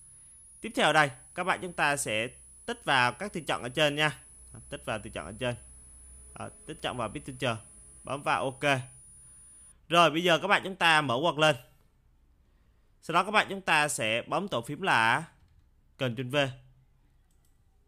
tiếp theo ở đây các bạn chúng ta sẽ tích vào các tùy chọn ở trên nha tích vào tùy chọn ở trên đó, ờ, tích chọn vào picture bấm vào ok rồi bây giờ các bạn chúng ta mở quạt lên. Sau đó các bạn chúng ta sẽ bấm tổ phím là Ctrl V.